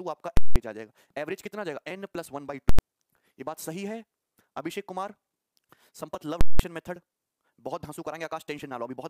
to आपका average आ जाएगा एवरेज कितना जाएगा एन प्लस वन बाई ये बात सही है अभिषेक कुमार संपत लव डेविशन मेथड बहुत धांसू कराएंगे आकाश टेंशन ना लो अभी बहुत